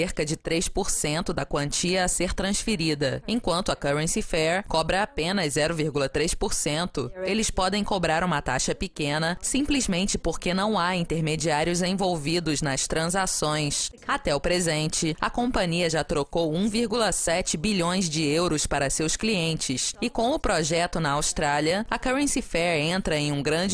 cerca de 3% da quantia a ser transferida, enquanto a Currency Fair cobra apenas 0,3%. Eles podem cobrar uma taxa pequena simplesmente porque não há intermediários envolvidos nas transações. Até o presente, a companhia já trocou 1,7 bilhões de euros para seus clientes e com o projeto na Austrália, a Currency Fair entra em um grande